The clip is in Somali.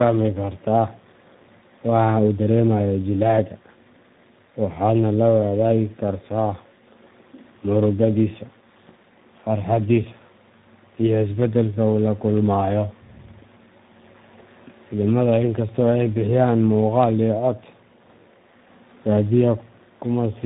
fahmi kartaa waxa uu dareemayo jilaaga, waxaadna la wadaagi kartaa murugadiisa, farxaddiisa, iyo isbeddelka uu la kulmayo. Filimada, inkastoo ay bixiyaan muuqaal iyo cod, badiyaa kuma